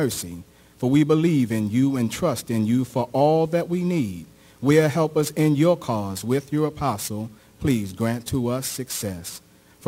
mercy, for we believe in you and trust in you for all that we need. We'll help us in your cause with your apostle. Please grant to us success.